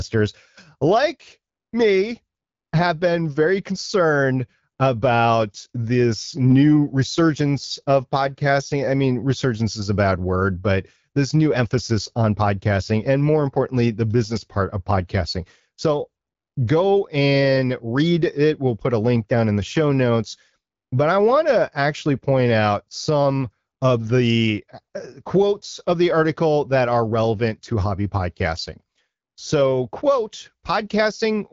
like me, have been very concerned about this new resurgence of podcasting. I mean, resurgence is a bad word, but this new emphasis on podcasting and more importantly, the business part of podcasting. So go and read it. We'll put a link down in the show notes. But I want to actually point out some of the uh, quotes of the article that are relevant to hobby podcasting. So, quote, podcasting